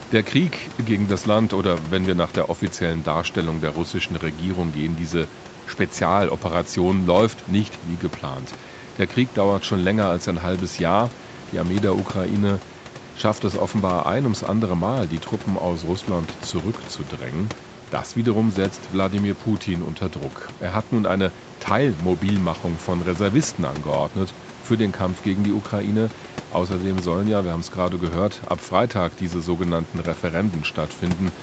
Der Krieg gegen das Land oder wenn wir nach der offiziellen Darstellung der russischen Regierung gehen, diese Spezialoperation läuft nicht wie geplant. Der Krieg dauert schon länger als ein halbes Jahr. Die Armee der Ukraine schafft es offenbar ein ums andere Mal, die Truppen aus Russland zurückzudrängen. Das wiederum setzt Wladimir Putin unter Druck. Er hat nun eine Teilmobilmachung von Reservisten angeordnet für den Kampf gegen die Ukraine. Außerdem sollen ja, wir haben es gerade gehört, ab Freitag diese sogenannten Referenden stattfinden